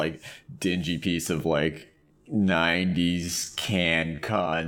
like dingy piece of like 90s CanCon